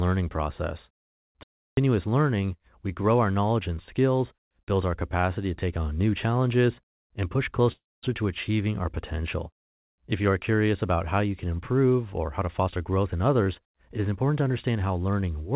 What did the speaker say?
learning process. continuous learning, we grow our knowledge and skills, build our capacity to take on new challenges, and push closer to achieving our potential. If you are curious about how you can improve or how to foster growth in others, it is important to understand how learning